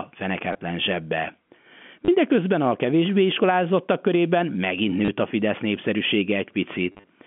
a feneketlen zsebbe. Mindeközben a kevésbé iskolázottak körében megint nőtt a Fidesz népszerűsége egy picit.